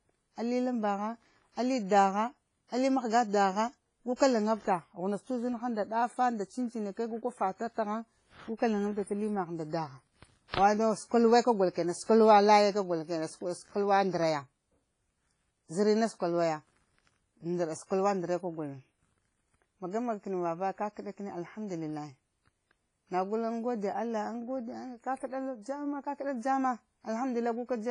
lilambaha ali daha alli mahga daha guka langabta hunaska ta uzinaha nda daffa chincinayakaya nagu maka fata tahang guka lanbta taly mahar uda ɗaha watoshakalwa ya ka gulowo shakalwa laye kagul kenan skalwa ndaraya zarini na shakalwaya ndara shakalwa ndara ka guwolo magamagakani muvavaya kaka ɗakani alhamdulilah ngul angode allah angode an kakadalowa jamma kakadal jamma alhamdulilahi nagu maka